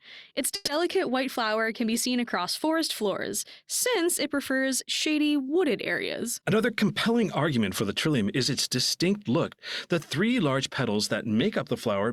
Its delicate white flower can be seen across forest floors, since it prefers shady, wooded areas. Another compelling argument for the trillium is its distinct look. The three large petals that make up the flower